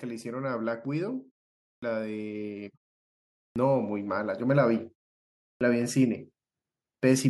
que le hicieron a Black Widow, la de. No, muy mala. Yo me la vi, me la vi en cine. Pésima,